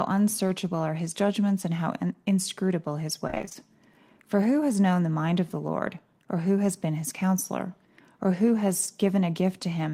unsearchable are his judgments, and how inscrutable his ways! For who has known the mind of the Lord, or who has been his counselor, or who has given a gift to him